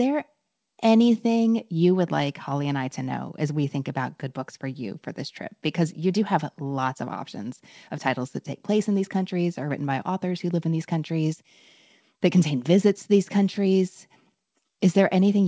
there anything you would like Holly and I to know as we think about good books for you for this trip? Because you do have lots of options of titles that take place in these countries or written by authors who live in these countries that contain visits to these countries. Is there anything